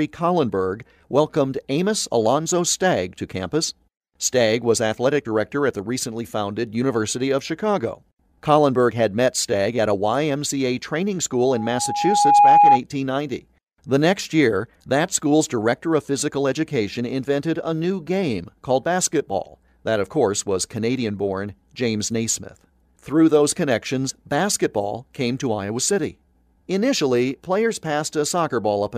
Kallenberg welcomed Amos Alonzo Stagg to campus Stagg was athletic director at the recently founded University of Chicago. Kallenberg had met Stagg at a YMCA training school in Massachusetts back in 1890. The next year, that school's director of physical education invented a new game called basketball. That, of course, was Canadian born James Naismith. Through those connections, basketball came to Iowa City. Initially, players passed a soccer ball up and